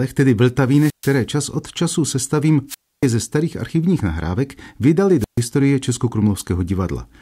tedy vltavínech, čas od času sestavím ze starých archivních nahrávek, vydali historie Českokrumlovského divadla.